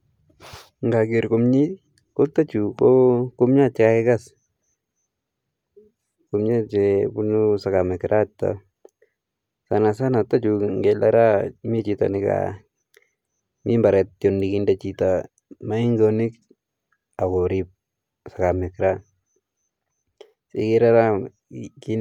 Indoker komie ko chuton chu, ko kumiat chekakeges. Kumiat chebunu segemik, Sana Sana chuton chu ingele miii chito, mi mbaret kityok nekiinde chito, maing'oonik ak korib segemik. Igere rani